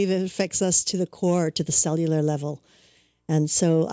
it affects us to the core, to the cellular level. And so I